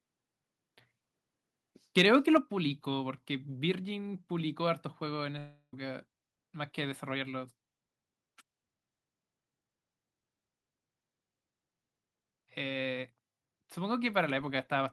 Creo que lo publicó, porque Virgin publicó hartos juegos en época, más que desarrollarlos. Eh, supongo que para la época estaba